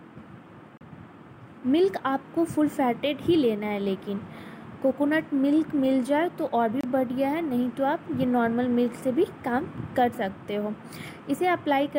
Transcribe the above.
milk आपको full fetid ही लेना है लेकिन कोकोनट मिल्क मिल जाए तो और भी बढ़िया है नहीं तो आप ये नॉर्मल मिल्क से भी काम कर सकते हो इसे अप्लाई